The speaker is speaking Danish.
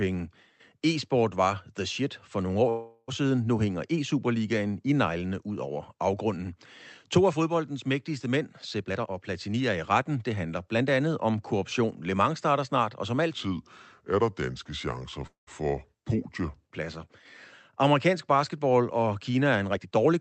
E-sport var the shit for nogle år siden. Nu hænger E-Superligaen i neglene ud over afgrunden. To af fodboldens mægtigste mænd, Sepp Blatter og Platini, er i retten. Det handler blandt andet om korruption. Le Mans starter snart, og som altid er der danske chancer for podiepladser. Amerikansk basketball og Kina er en rigtig dårlig